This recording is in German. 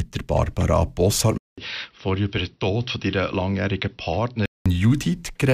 mit der Barbara Bossart. Wir haben vorhin über den Tod von deiner langjährigen Partnerin Judith